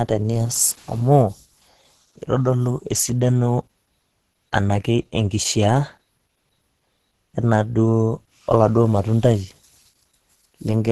tenias amu, kitodolu esidano enaki enkishiaa oladuo matundai ligira